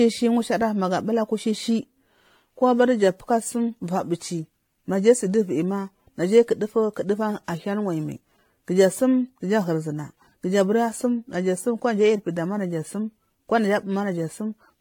Kushishi mushada magu abula kushishi kobani nduja puka sumvabuth majasi nduviyi ma najayu ku duju ahiya arwan mal kuja sum kuja hurguna kuja bura sum dun kodja ayir pida ma naja sumsursum